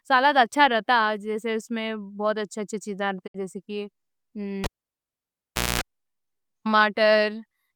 سالاد اچھا رہتا۔ جیسے اس میں بہت اچھا چیز آتے، جیسے کی مٹر،